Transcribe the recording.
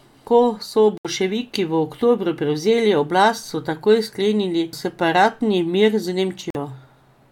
Ko so boljševiki v oktobru prevzeli oblast so takoj sklenili separatni mir z Nemčijo.